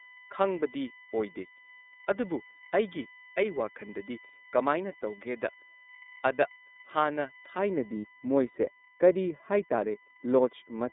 ꯈꯪꯕꯗꯤ ꯑꯣꯏꯗꯦ ꯑꯗꯨꯕꯨ ꯑꯩꯒꯤ ꯑꯩ ꯋꯥꯈꯟꯗꯗꯤ ꯀꯃꯥꯏꯅ ꯇꯧꯒꯦꯗ ꯑꯗ ꯍꯥꯟꯅ ꯊꯥꯏꯅꯗꯤ ꯃꯣꯏꯁꯦ ꯀꯔꯤ ꯍꯥꯏꯇꯥꯔꯦ ꯂꯣꯗꯖ